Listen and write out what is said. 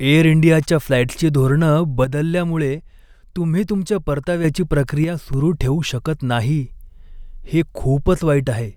एअरइंडियाच्या फ्लाइट्सची धोरणं बदलल्यामुळे तुम्ही तुमच्या परताव्याची प्रक्रिया सुरु ठेवू शकत नाही, हे खूपच वाईट आहे.